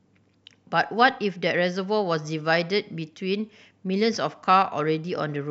but what if that reservoir was divided between millions of car already on the